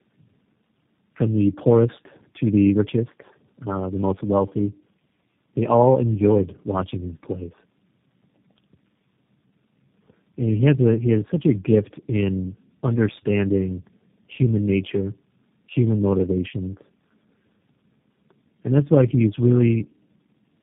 from the poorest to the richest, uh, the most wealthy, they all enjoyed watching his plays and he has a he has such a gift in understanding human nature, human motivations, and that's why he's really